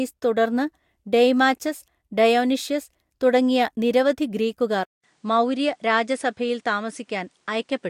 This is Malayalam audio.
തുടര്‍ന്ന് ഡെയ്മാച്ചസ്, ഡയോനിഷ്യസ് തുടങ്ങിയ നിരവധി ഗ്രീക്കുകാര്‍ മൗര്യ രാജസഭയില്‍ താമസിക്കാന്‍ അയക്കപ്പെട്ടു.